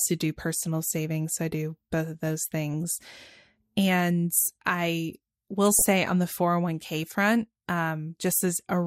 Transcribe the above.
do personal savings. So I do both of those things. And I will say on the 401k front, um, just as a